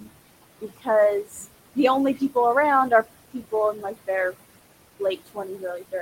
because the only people around are people in like their late 20s early 30s